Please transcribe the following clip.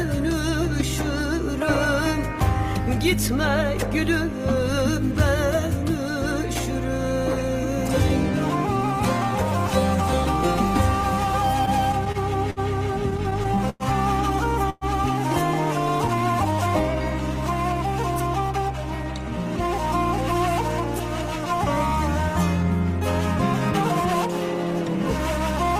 gitme gülüm